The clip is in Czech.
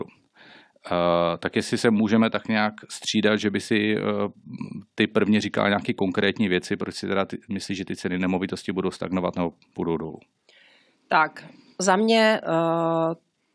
Uh, tak jestli se můžeme tak nějak střídat, že by si uh, ty prvně říkal nějaké konkrétní věci, proč si teda ty, myslíš, že ty ceny nemovitosti budou stagnovat nebo půjdou dolů? Tak, za mě uh,